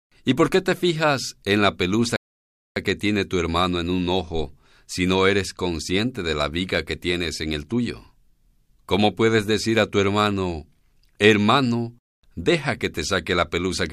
¿Y por qué te fijas en la pelusa que tiene tu hermano en un ojo si no eres consciente de la viga que tienes en el tuyo? ¿Cómo puedes decir a tu hermano, hermano, deja que te saque la pelusa que